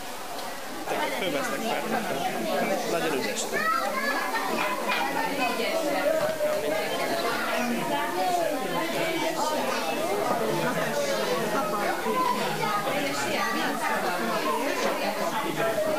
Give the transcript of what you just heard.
Fölvesznek fel. Nagyon ügyes.